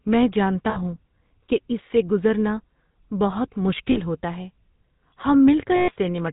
میں جانتا ہوں کہ اس سے گزرنا بہت مشکل ہوتا ہے! ہم مل کر سے نمٹ